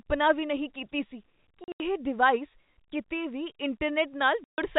ਕਲਪਨਾ ਵੀ ਨਹੀਂ ਕੀਤੀ ਸੀ ਕੀ ਇਹ ਡਿਵਾਈਸ ਕਿਤੇ ਵੀ ਇੰਟਰਨੈਟ ਨਾਲ ਜੁੜ